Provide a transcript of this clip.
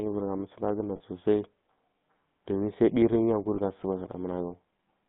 nagu uviyi hamusudagu sosai dumin sai viri diya ath aguri gasuba huda manaju